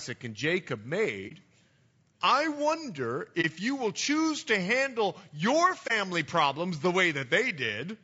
and Jacob made. I wonder if you will choose to handle your family problems the way that they did